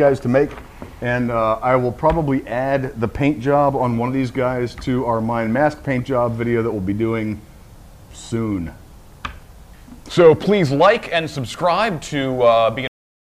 guys to make. And uh, I will probably add the paint job on one of these guys to our Mind Mask paint job video that we'll be doing soon. So please like and subscribe to uh, be